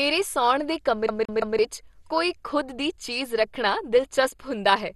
ਮੇਰੇ ਸੌਣ ਦੇ ਕਮਰੇ ਵਿੱਚ ਕੋਈ ਖੁਦ ਦੀ ਚੀਜ਼ ਰੱਖਣਾ ਦਿਲਚਸਪ ਹੁੰਦਾ ਹੈ।